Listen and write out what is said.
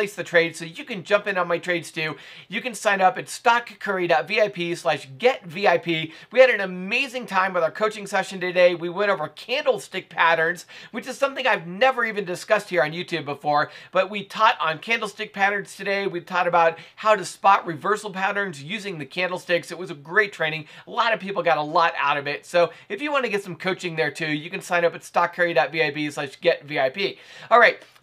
the trade so you can jump in on my trades too, you can sign up at stockcurry.vip slash getvip. We had an amazing time with our coaching session today. We went over candlestick patterns, which is something I've never even discussed here on YouTube before, but we taught on candlestick patterns today. We taught about how to spot reversal patterns using the candlesticks. It was a great training. A lot of people got a lot out of it. So if you want to get some coaching there too, you can sign up at stockcurry.vip slash get VIP. All right.